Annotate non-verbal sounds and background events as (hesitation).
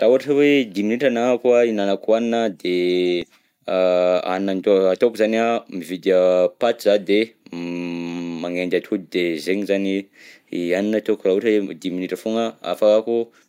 Raha ohatra hoe dimy minitra anagnako ihinanako hanina de (hesitation) hanina atao- ataoko zany an mividy (hesitation) paty za de (hesitation) magnendy atody de zegny zany i hanigna ataoko raha ohatra hoe dimy minitra foagna ahafahako